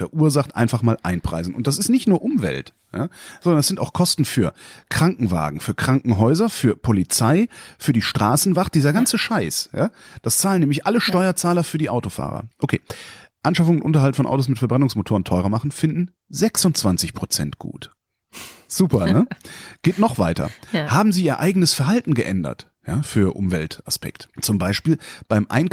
verursacht, einfach mal einpreisen. Und das ist nicht nur Umwelt, ja, sondern das sind auch Kosten für Krankenwagen, für Krankenhäuser, für Polizei, für die Straßenwacht, dieser ganze ja. Scheiß. Ja? Das zahlen nämlich alle Steuerzahler für die Autofahrer. Okay. Anschaffung und Unterhalt von Autos mit Verbrennungsmotoren teurer machen, finden 26 Prozent gut. Super, ne? Geht noch weiter. Ja. Haben Sie Ihr eigenes Verhalten geändert? Ja, für Umweltaspekt. Zum Beispiel beim